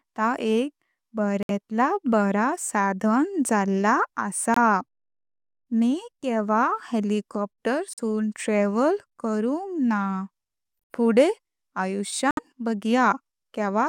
ता एक बर्यातला बरा साधन झाल्ला आसा। मी केवा हेलिकॉप्टर सुन ट्रॅव्हल करूनक ना। फुडे आयुष्यां बाघ्या केवा